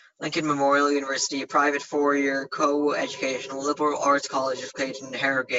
Lincoln Memorial University, a private four-year co-educational liberal arts college, is located in Harrogate.